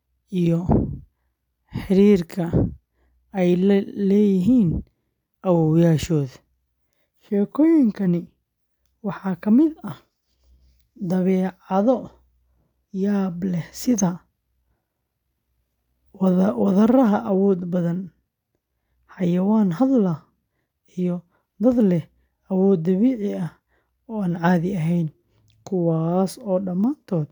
iyo xidhiidhka ay la leeyihiin awoowayaashood. Sheekooyinkani waxaa ka mid ah dabeecado yaab leh sida wadaraha awooda badan, xayawaan hadla, iyo dad leh awood dabiici ah oo aan caadi ahayn, kuwaas oo dhammaantood